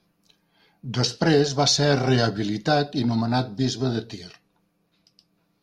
Després va ser rehabilitat i nomenat bisbe de Tir.